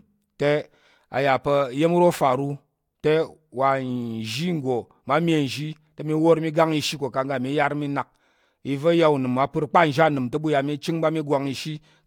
te a yà pa̱ iya̱m nro faru te wa nzhi nggo mma me te mi wor mi gang ishi ko kang mi yar mi nak, iva̱ ya unəm apər kpan nzhi anəm te mi wor chər mi